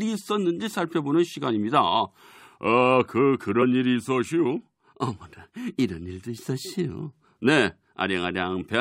있었는지 살펴보는 시간입니다. 아, 그 그런 일이 있었슈? 어머나, 이런 일도 있었슈. 네, 아량아량